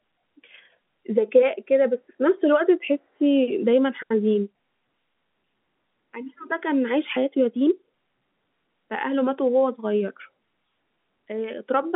ذكاء كده بس في نفس الوقت تحسي دايما حزين حميدو ده كان عايش حياته يتيم فأهله ماتوا وهو صغير آه، اتربى